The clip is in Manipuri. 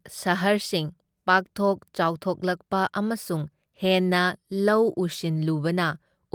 ꯁꯍꯔꯁꯤꯡ ꯄꯥꯛꯊꯣꯛ ꯆꯥꯎꯊꯣꯛꯂꯛꯄ ꯑꯃꯁꯨꯡ ꯍꯦꯟꯅ ꯂꯧ ꯎꯁꯤꯟꯂꯨꯕꯅ